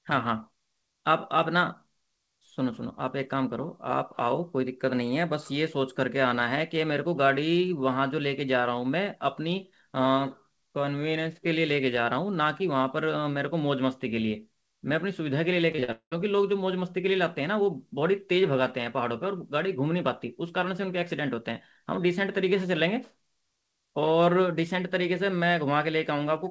हाँ हाँ आप आप ना सुनो सुनो आप एक काम करो आप आओ कोई दिक्कत नहीं है बस ये सोच करके आना है कि मेरे को गाड़ी वहाँ जो लेके जा रहा हूँ मैं अपनी कन्वीनियंस के लिए लेके जा रहा हूँ ना कि वहाँ पर अ, मेरे को मौज मस्ती के लिए मैं अपनी सुविधा के लिए लेके जा रहा हूँ क्योंकि लोग जो मौज मस्ती के लिए लाते हैं ना वो बड़ी तेज भगाते हैं पहाड़ों पर और गाड़ी घूम नहीं पाती उस कारण से उनके एक्सीडेंट होते हैं हम डिसेंट तरीके से चलेंगे और डिसेंट तरीके से मैं घुमा के लेके आऊंगा आपको